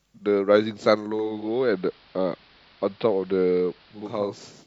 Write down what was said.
the rising sun logo at the uh on top of the Book House